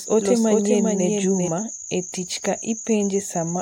los ote manyien e juma e tich ka ipenje saa ma